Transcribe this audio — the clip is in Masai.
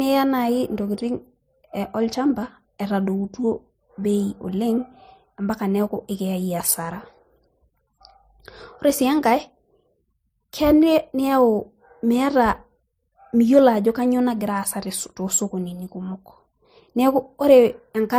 niya naaji ntokitin olchampa etadoutuo beil oleng mpaka neeku ekiyae asara. ore sii enkae, keya niyau miyiolo ajo kainyioo nagira aasa too sokonini kumok. neeku iyiolo enkata